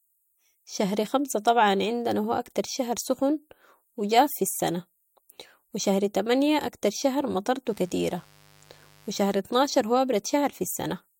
شهر خمسة طبعا عندنا هو اكتر شهر سخن و جاف في السنة و شهر تمانية اكتر شهر مطرتو كتيرة و شهر اطناشر هو ابرد شهر في السنة.